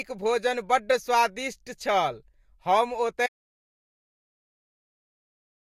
भोजन बड्ड स्वादिष्ट छल। हम ओतय